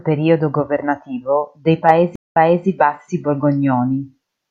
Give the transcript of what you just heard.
periodo governativo dei Paesi Bassi borgognoni.